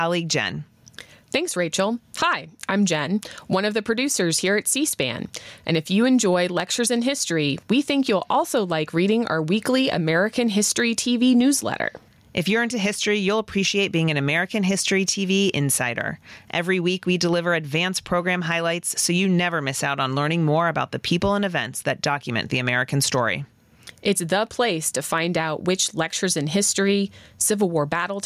colleague, Jen. Thanks, Rachel. Hi, I'm Jen, one of the producers here at C SPAN. And if you enjoy lectures in history, we think you'll also like reading our weekly American History TV newsletter. If you're into history, you'll appreciate being an American History TV insider. Every week, we deliver advanced program highlights so you never miss out on learning more about the people and events that document the American story. It's the place to find out which lectures in history, Civil War battle